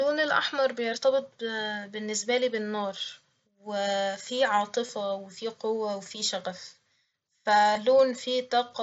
الأحمر بيتربط باللنسبالي بالنار و في عاطفة وفي قوة وفي شغف ف لون في طاقة